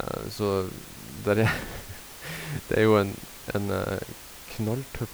Så der e det er jo en en knalltøff